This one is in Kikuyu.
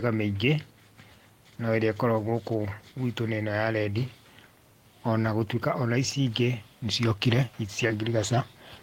mĩingĩ, no ĩrĩa ĩkoragũo gũkũ gwitũ nĩ ĩno ya redi, ona gũtuĩka ona ici ingĩ, nĩciokire, ici cia ngirigaca,